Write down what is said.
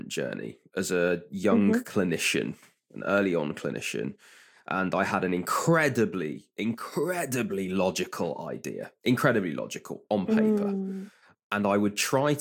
journey as a young mm-hmm. clinician, an early on clinician, and I had an incredibly, incredibly logical idea, incredibly logical on paper, mm. and I would try